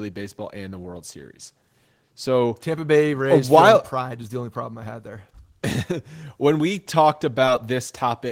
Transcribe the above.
League Baseball and the World Series. So Tampa Bay Rays wild pride is the only problem I had there. when we talked about this topic,